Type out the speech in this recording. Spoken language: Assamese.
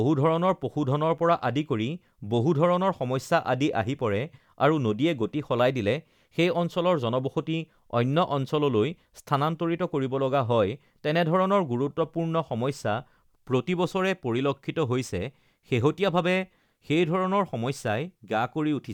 বহুধৰণৰ পশুধনৰ পৰা আদি কৰি বহুধৰণৰ সমস্যা আদি আহি পৰে আৰু নদীয়ে গতি সলাই দিলে সেই অঞ্চলৰ জনবসতি অন্য অঞ্চললৈ স্থানান্তৰিত কৰিব লগা হয় তেনেধৰণৰ গুৰুত্বপূৰ্ণ সমস্যা প্ৰতিবছৰে পৰিলক্ষিত হৈছে শেহতীয়াভাৱে সেই ধৰণৰ সমস্যাই গা কৰি